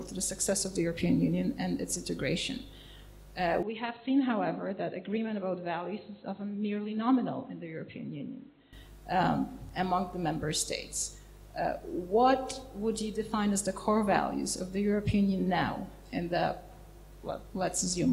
to the success of the European Union and its integration. Uh, we have seen, however, that agreement about values is often merely nominal in the European Union um, among the member states. Uh, what would you define as the core values of the European Union now in the, well, let's assume,